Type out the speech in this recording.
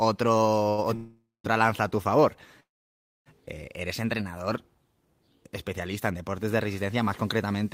otro, otra lanza a tu favor, eh, eres entrenador especialista en deportes de resistencia, más concretamente